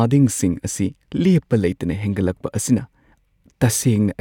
ꯆꯥꯗꯤꯡꯁꯤꯡ ꯑꯁꯤ ꯂꯦꯞꯄ ꯂꯩꯇꯅ ꯍꯦꯟꯒꯠꯂꯛꯄ ꯑꯁꯤꯅ ꯇꯁꯦꯡꯅ